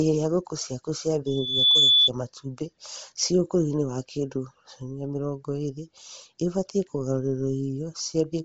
ĩrĩa ngũkũ ciaku ciambĩrĩria kũrekia matumbĩ (ciĩ ũkũrũ-inĩ wa kĩndũ ciumia mĩrongo ĩĩrĩ) ibatiĩ kũgarũrĩrwo irio ciambie